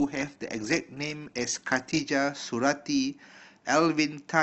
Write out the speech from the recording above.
have the exact name as Khatijah Surattee Alvin Tan